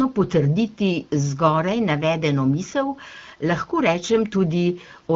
potrditi zgoraj navedeno misel, lahko rečem tudi